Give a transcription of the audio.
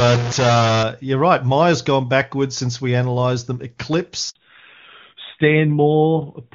but uh, you're right. Maya's gone backwards since we analysed them. Eclipx, Stanmore,